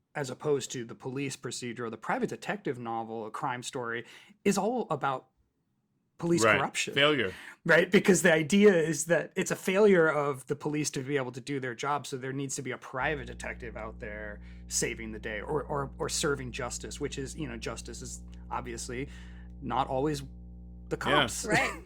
as opposed to the police procedure or the private detective novel, a crime story, is all about police right. corruption. Failure. Right? Because the idea is that it's a failure of the police to be able to do their job. So there needs to be a private detective out there saving the day or or, or serving justice, which is, you know, justice is obviously not always the cops. Right.